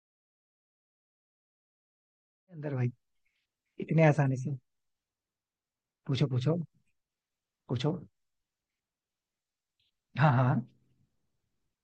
पाँच छह घंटे डेली पढ़ रहा हूँ कंसिस्टेंसी है मेरे अंदर भाई इतने आसानी से पूछो पूछो पूछो हाँ हाँ